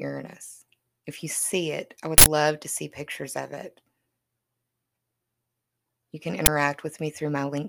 Uranus. If you see it, I would love to see pictures of it. You can interact with me through my link